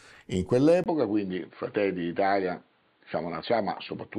in quell'epoca, quindi Fratelli d'Italia diciamo, nazionale, ma soprattutto